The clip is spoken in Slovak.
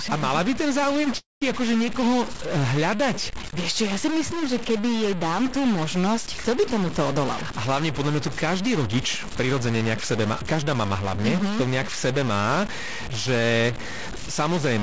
A mala by ten záujem ti akože niekoho e, hľadať? Vieš čo, ja si myslím, že keby jej dám tú možnosť, kto by tomu to odolal? A hlavne podľa mňa to každý rodič prirodzene nejak v sebe má, každá mama hlavne, mm-hmm. to nejak v sebe má, že samozrejme